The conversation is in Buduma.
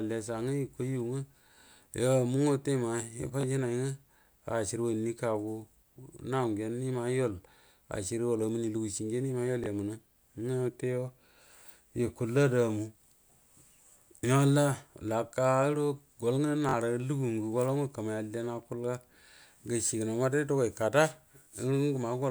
yoal macidisa